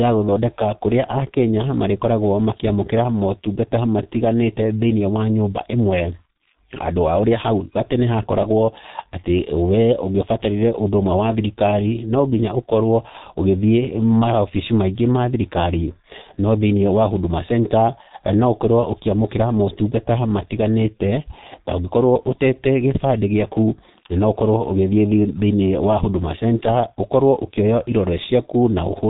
ya gũthondeka kũrĩa akenya marĩkoragwo makĩamũkĩra motungata matiganĩte thĩiniĩ wa nyũmba ĩmwe. Handũ ha ũrĩa hau kabera hakoragwo atĩ we ũngĩabatarire ũndũ ũmwe wa thirikari no nginya ũkorwo ũgĩthiĩ mawabici maingĩ ma thirikari. No thĩiniĩ wa Huduma Center no ũkorwo ũkĩamũkĩra motungata matiganĩte ta ũngikorwo ũtete gĩbandĩ gĩaku, no ũkorwo ũgĩthiĩ thĩinĩ wa Huduma Center, ũkorwo ũkĩoywo irore ciaku, na ũhũrwo